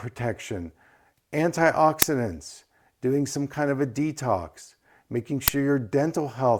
protection, antioxidants, doing some kind of a detox, making sure your dental health